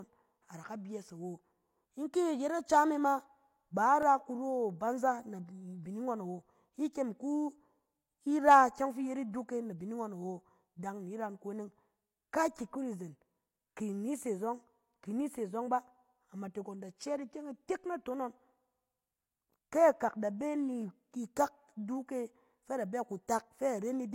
a da ka byɛs awo. In ki i yet acam e ma, ba i ra kuro a banza ne abi-ning ngɔn awo, i kyem i ku i ra ikyɛng fi i yet iduk e na bining ngɔn awo, dan ni ra kuweneng. Kakyɛ kuri zen, ki ni se zɔng, ki ni se azɔng bà, amatek ngɔn da cɛɛt ikyɛng itek naton ngɔn. Kɛ akak da bɛ ni- ni kak iduk e fɛ a da bɛ ku tak fɛ a ren ide